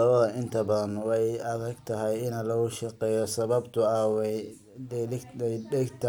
dhoobada ah inta badan way adagtahay in lagu shaqeeyo sababtoo ah way dhegtaataa